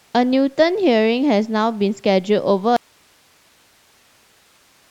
a Newton hearing has now been scheduled over